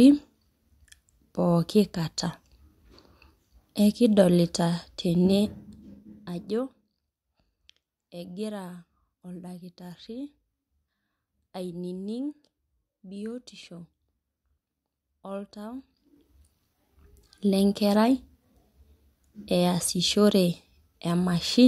pooki kata. Ekidolita tene ajo egira oldakitari ainining' biotisho oltau le enkerai easishore emashini